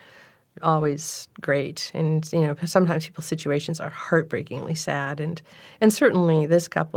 always great. And you know, sometimes people's situations are heartbreakingly sad and and certainly this couple